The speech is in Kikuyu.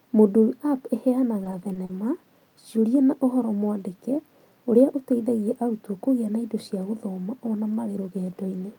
Moodle App ĩheanaga thenema, ciũria na ũhoro mwandĩke ũrĩa ũteithagia arutwo kũgĩa na indo cia gũthoma o na marĩ rũgendo-inĩ.